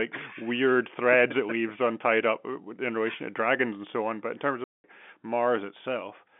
like weird threads it leaves untied up in relation to dragons and so on, but in terms Mars itself,